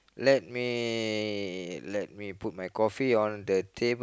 let me let me put my coffee on the table